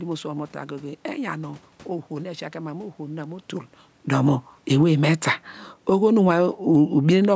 idiomo suwon mu ta goge, eyan oho nu efia ken ma mu oho na otul dor mu ewey mu eta, oho nu ubinen